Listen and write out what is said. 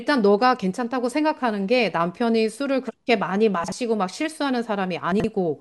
일단 너가 괜찮다고 생각하는 게 남편이 술을 그렇게 많이 마시고 막 실수하는 사람이 아니고